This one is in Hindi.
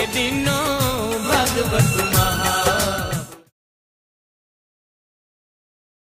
ॾिनो भगवत